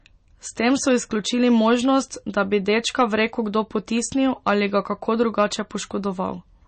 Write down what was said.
S tem so izključili možnost, da bi dečka v reko kdo potisnil ali ga kako drugače poškodoval.